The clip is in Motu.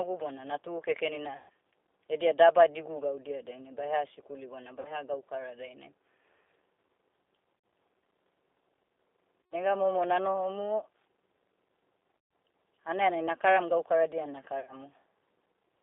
bona natugu kekenina, edia daba digu gaudia dainai baeha sikuli bona baeha gaukara dainai. Nega momo nanohomu, hanaianai nakaram gaukaradia nakaramu.